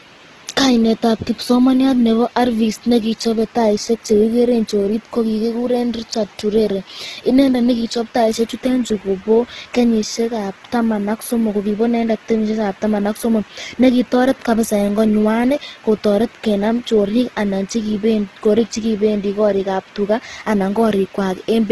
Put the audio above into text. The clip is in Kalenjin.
Kainetab kipsomaniat nebo RVIST nekichobe taishek chekikeren chorik ko kikikuren Richard Urere, inendet nekichob taishek chutet chubo kenyishekab taman ak somok kokibo inendet kenyishekab taman ak somok nekitoret kabisaa en konywan kotoret kenam chorik anan chekibendi korikab tukaa anan korikwak en